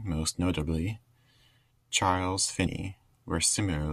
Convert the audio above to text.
most notably, Charles Finney, were similarly